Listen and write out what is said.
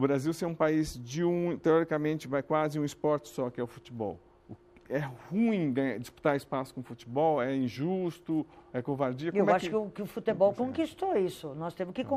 Brasil ser um país de um, teoricamente, vai quase um esporte só, que é o futebol. É ruim ganhar, disputar espaço com o futebol, é injusto, é covardia. Como eu é acho que... que... o, que o futebol é conquistou isso. Nós temos que